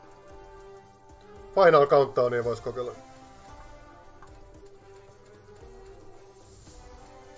Final Countdownia voisi kokeilla.